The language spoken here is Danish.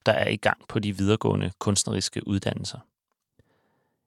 der er i gang på de videregående kunstneriske uddannelser.